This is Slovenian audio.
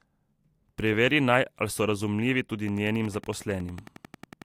Preveri naj, ali so razumljivi tudi njenim zaposlenim.